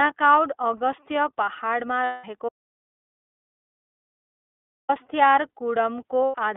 बोनाकाउड अगस्त्य पाहाडमा रहेको अगस्त्यार्कुडमको